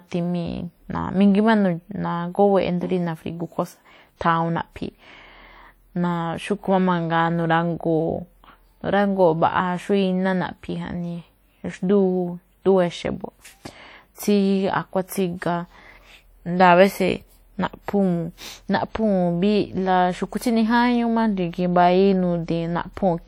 natimii̱, mijngi máꞌ nagowée̱ꞌ ído̱ rí nafrigu kósa̱, thawuun rí naꞌphi̱i̱. xúꞌkhue̱n máꞌ mangaa nurangoo̱, nurangoo̱, mbaꞌa xó iná naꞌphi̱i̱ jaꞌnii. Xndúu, xndúu e̱xe̱ mbo̱ꞌ, tsí a̱kuáan tsíga mbo̱ꞌ, tsí a̱kuáan tsíga, abeses, naꞌphu̱ún, naꞌphu̱ún mbíꞌla xu̱kú tsí nijáñúú máꞌ, dri̱gi̱i̱n mbayii nudi̱i̱n naꞌphúu̱n